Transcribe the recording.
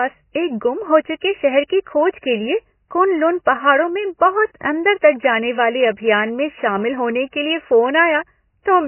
पास एक गुम हो चुके शहर की खोज के लिए कुन लुन पहाड़ों में बहुत अंदर तक जाने वाले अभियान में शामिल होने के लिए फोन आया तो